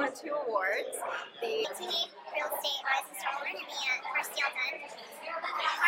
won two awards, the TV Real Estate Rising Star Award and the uh, First Deal Done. Hard